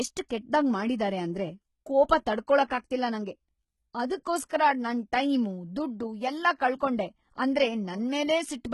ಎಷ್ಟ್ ಕೆಟ್ದಾಗ್‌ ಮಾಡಿದಾರೆ ಅಂದ್ರೆ ಕೋಪ ತಡ್ಕೊಳಕ್ಕಾಗ್ತಿಲ್ಲ ನಂಗೆ. ಅದ್ಕೋಸ್ಕರ ನನ್ ಟೈಮು, ದುಡ್ಡು ಎಲ್ಲ ಕಳ್ಕೊಂಡೆ ಅಂದ್ರೆ ನನ್ಮೇಲೇ ಸಿಟ್ಟ್‌